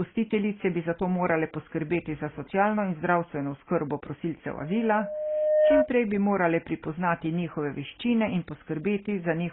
gostiteljice bi zato morale poskrbeti za socialno in zdravstveno oskrbo prosilcev azila, čimprej bi morale pripoznati njihove veščine in poskrbeti za